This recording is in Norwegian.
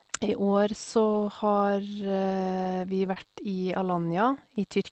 I år så har vi vært i Alanya i